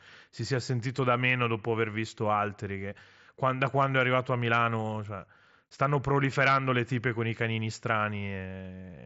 si sia sentito da meno dopo aver visto altri, che da quando è arrivato a Milano... Cioè, stanno proliferando le tipe con i canini strani e,